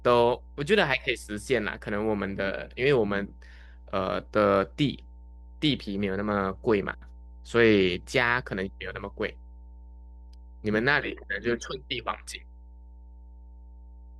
都我觉得还可以实现啦。可能我们的，因为我们呃的地地皮没有那么贵嘛，所以家可能也没有那么贵。你们那里可能就寸地黄金。